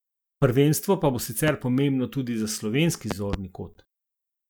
Prvenstvo pa bo sicer pomembno tudi za slovenski zorni kot.